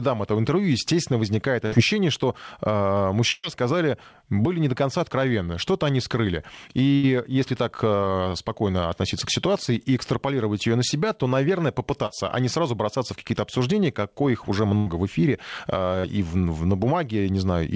следам этого интервью, естественно, возникает ощущение, что а, мужчины рассказали, были не до конца откровенны, что-то они скрыли. И если так а, спокойно относиться к ситуации и экстраполировать ее на себя, то, наверное, попытаться, а не сразу бросаться в какие-то обсуждения, каких уже много в эфире а, и в, на бумаге, не знаю,